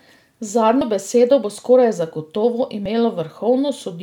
Zadnjo besedo bo skoraj zagotovo imelo vrhovno